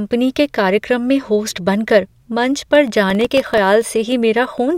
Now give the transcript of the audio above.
company के कार्यक्रम में होस्ट बनकर मंच पर जाने के ख़्याल से ही मेरा ख़ून